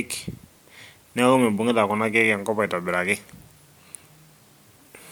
neeku mibungita kuna keek enkop aitobiraki.